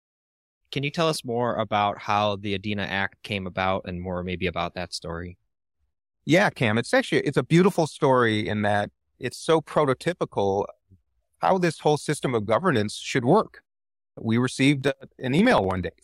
Can you tell us more about how the Adina Act came about and more maybe about that story? Yeah, Cam, it's actually it's a beautiful story in that it's so prototypical how this whole system of governance should work. We received a, an email one day